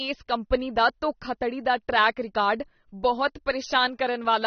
ਇਸ ਕੰਪਨੀ ਦਾ ਧੋਖਾਧੜੀ ਦਾ ਟਰੈਕ ਰਿਕਾਰਡ ਬਹੁਤ ਪ੍ਰੇਸ਼ਾਨ ਕਰਨ ਵਾਲਾ